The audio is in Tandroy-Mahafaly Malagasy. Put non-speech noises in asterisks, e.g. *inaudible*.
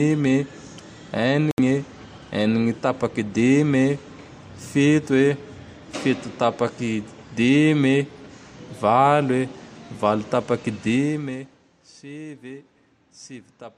dimy e, *noise* Enigne e, *noise* Enigne tapaky dimy e, *noise* fito e, *noise* Fito tapaky dimy e, *noise* valo e, *noise* valo tapaky e, *noise* sivy e, *noise* sivy